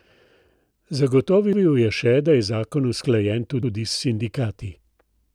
Zagotovil je še, da je zakon usklajen tudi s sindikati.